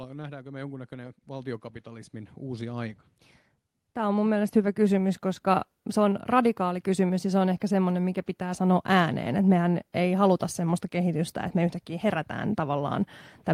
nähdäänkö me jonkunnäköinen valtiokapitalismin uusi aika? Tämä on mun mielestä hyvä kysymys, koska se on radikaali kysymys ja se on ehkä semmoinen, mikä pitää sanoa ääneen. Että mehän ei haluta semmoista kehitystä, että me yhtäkkiä herätään tavallaan